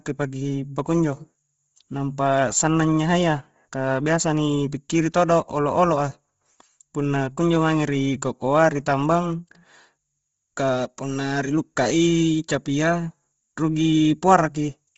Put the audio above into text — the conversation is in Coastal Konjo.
paki pakunjo nampa sannang nyahayya ka biasa ni pikkiri todo olo-oloa punna kunjo mange ri kokoa ri tambang ka punna ri lukka i capia rugi puara ki